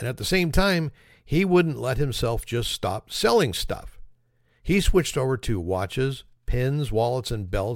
and at the same time, he wouldn't let himself just stop selling stuff. He switched over to watches, pins, wallets, and belts,